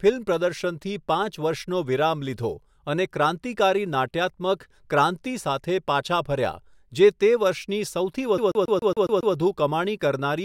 film પ્રદર્શનથી પાંચ વર્ષનો વિરામ લીધો અને ક્રાંતિકારી નાટ્યાત્મક 'ક્રાંતિ' સાથે પાછા ફર્યા, જે તે વર્ષની સૌથી વધુ કમાણી કરનારી